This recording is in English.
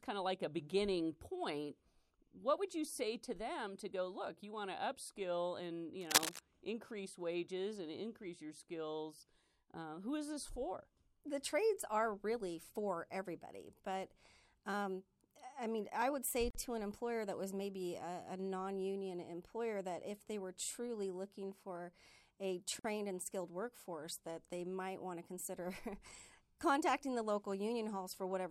kind of like a beginning point what would you say to them to go look you want to upskill and you know increase wages and increase your skills uh, who is this for the trades are really for everybody but um, I mean, I would say to an employer that was maybe a, a non union employer that if they were truly looking for a trained and skilled workforce, that they might want to consider contacting the local union halls for whatever